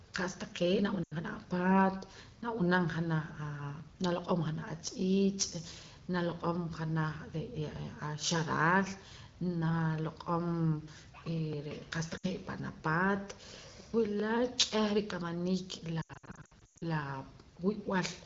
qa'sa taqee' nab'anam janaj apaat nab'anam janaj aa naloq'om janaj ach'iich' naloq'om janaj re'ee axaraal naloq'om ee re' qa'sa taqee' pan apaat wula k'eh rikamaniik laa la wi'b'al